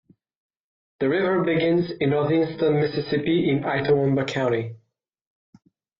The river begins in northeastern Mississippi in Itawamba County.